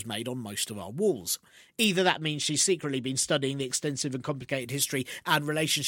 made on most of our walls. Either that means she's secretly been studying the extensive and complicated history and relationships